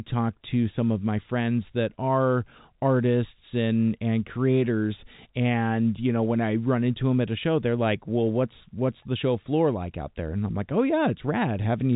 talk to some of my friends that are artists and and creators and you know when i run into them at a show they're like well what's what's the show floor like out there and i'm like oh yeah it's rad haven't you